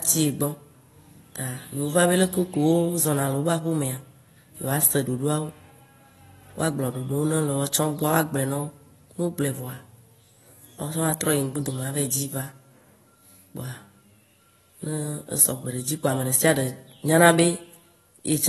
tsi ye gbɔ, ta yewo va be leke ke wo zɔ̃na le wobe aƒemea, yewo ase ɖoɖoawo, woagblɔ ɖoɖo newo le woawo tsã wo gbɔa, woagblɔe na wo. Ne wo gblɔe vɔa, woawo tsã woa trɔ yi mgbedome ava yi dzi va kpoa ne esɔgbe ɖe edzi kpoa, amesiame nyana be, ye